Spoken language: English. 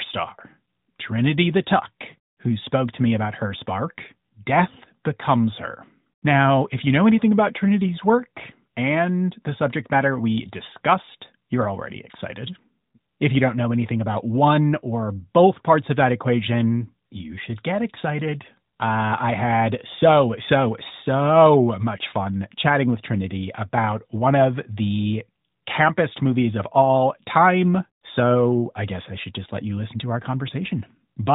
Trinity the Tuck, who spoke to me about her spark, Death Becomes Her. Now, if you know anything about Trinity's work and the subject matter we discussed, you're already excited. If you don't know anything about one or both parts of that equation, you should get excited. Uh, I had so, so, so much fun chatting with Trinity about one of the campest movies of all time. So I guess I should just let you listen to our conversation. But